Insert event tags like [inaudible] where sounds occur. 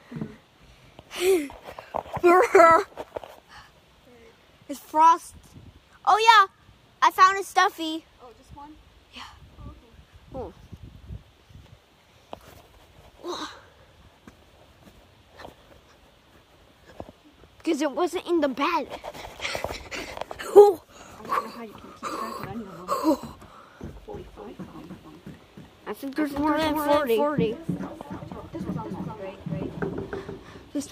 Oh. [gasps] it's frost. Oh yeah. I found a stuffy. Oh, just one? Yeah. Oh, okay. Because it wasn't in the bag. oh. I don't know how you can keep track of any of them. 45 of them. I think there's more than 40. This was unlocked, or, this was unlocked right? This